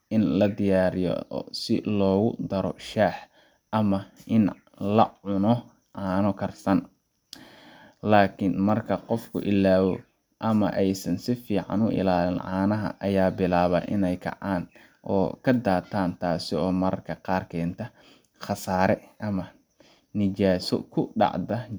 in ladiyariyo si logudaroo shaah ama in lacuno cano karsan, lakin marka gofku ilawo ama aysan si fican uilalin canaha aya bilaba inay kacaan oo kadadatan taasi oo mararka gaar kenta qasare ama nijaso kudacda